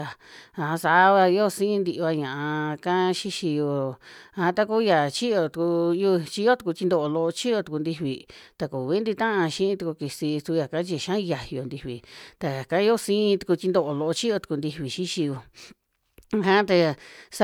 aja saava yio siin ntiva ña'aka xixiyu, aja taku ya chiyo tuku yu chi yoo tuku tintoo loo chiyo tuku ntifi, ta kuvi ntitaa xii tuku kisi su yaka chi ya xia'a xiayu ntifi ta yaka yoo siin tuku tintoo loo chiyo tuku ntifi xixiyu. aja taya